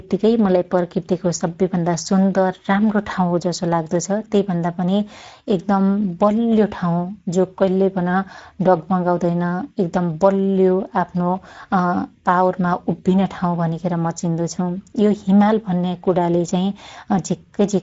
बित्तीकै मुलाई प्रकृतिको सब्बै भन्दा सुन्दर, राम्रो ठाँउ हो जसो लाग्दो छ । त्यइ भन्दा पनि एकदम बल्यो ठाँउ जो कइल्लइ पन डगमगाउदैन एकदम बल्यो आफ्नो पावरमा उभ्भीन्या ठाँउ भनिखेर म चिन्दो छु । यो हिमाल भन्या कुणाले चाई झिक्कै